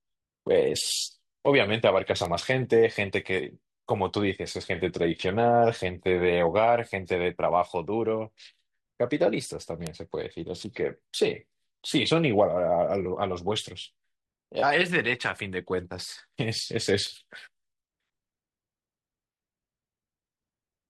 Pues obviamente abarcas a más gente, gente que, como tú dices, es gente tradicional, gente de hogar, gente de trabajo duro, capitalistas también se puede decir. Así que sí, sí, son igual a, a lo- a los vuestros. Ah, Es derecha a fin de cuentas, es, es eso.